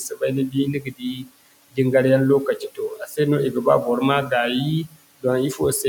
si bay ni ga di, jingar yaŋ lokaci to. A se no i ga ba bor ma gaayi, don ifo se